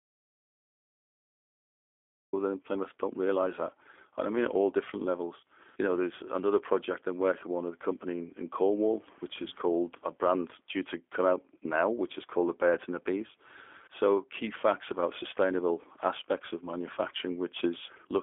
within Plymouth don't realise that. And I mean at all different levels. You know, there's another project I'm working on at a company in, in Cornwall, which is called a brand due to come out now, which is called the Birds and the Bees. So, key facts about sustainable aspects of manufacturing, which is